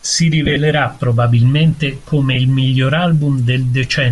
Si rivelerà probabilmente come il miglior album del decennio